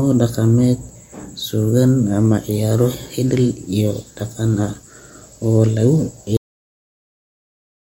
dhaqameed, suugaan ama ciyaaro hidde iyo dhaqan ah oo lagu